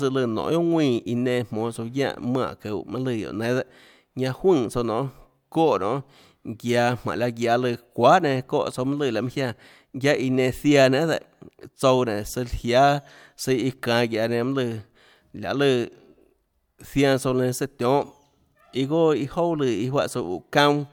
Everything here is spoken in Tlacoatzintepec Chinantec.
tsøã lùã çiónhå nonê guiohà ðuínã iã nenã jmonå tsouã guiáhã manã çuhå mønâ lùã guióå nénâ dehã ñanã juønè tsouã nonê çóhã nonê guiaå jmánhå laã guiaå çuahà nenã çóhã tsouã mønâ lùã laå mønâ jiánã guiaâ iã nenã ziaã nenã guiohà dehâ tsouã nénå søã jiáâ søã iã çanå guiaå nenã mønâ lùã lahê lùã zianã tsouã nenã tionhâ iâ goà iâ jouà iâ juáhã tsouã úå çaunâ